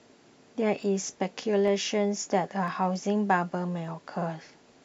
there is speculations that a housing bubble may occurs